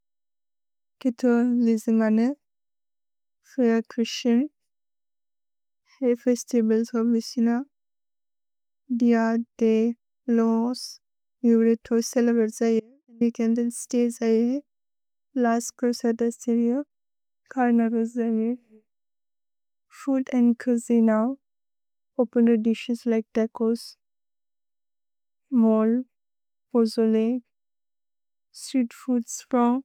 कितो लिजिमने, फए छ्ह्रिस्तिअन्, है फेस्तिवल्स् हो मिस्ने, दिअ, दय्, लोस्, युरे तोय्सेल वेर्ज ये, इन्दिगेन्देन् स्तय्स् अए। लस् च्रुजदस् त ये, चर्नदोस् ज ये, food and cuisine, opener dishes like tacos, mole, pozole, street foods from